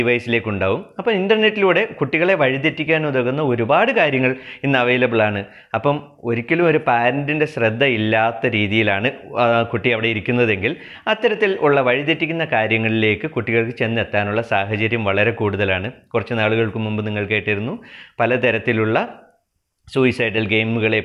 ഡിവൈസിലേക്ക് ഉണ്ടാവും അപ്പോൾ ഇൻ്റർനെറ്റിലൂടെ കുട്ടികളെ വഴിതെറ്റിക്കാൻ ഉതകുന്ന ഒരുപാട് കാര്യങ്ങൾ ഇന്ന് അവൈലബിൾ ആണ് അപ്പം ഒരിക്കലും ഒരു പാരൻറ്റിൻ്റെ ശ്രദ്ധ ഇല്ലാത്ത രീതിയിലാണ് കുട്ടി അവിടെ ഇരിക്കുന്നതെങ്കിൽ അത്തരത്തിൽ ഉള്ള വഴിതെറ്റിക്കുന്ന കാര്യങ്ങളിലേക്ക് കുട്ടികൾക്ക് ചെന്നെത്താനുള്ള സാഹചര്യം വളരെ കൂടുതലാണ് കുറച്ച് നാളുകൾക്ക് മുമ്പ് നിങ്ങൾ കേട്ടിരുന്നു പലതരത്തിലുള്ള സൂയിസൈഡൽ ഗെയിമുകളെ